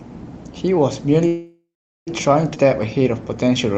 he was merely trying to step ahead of potential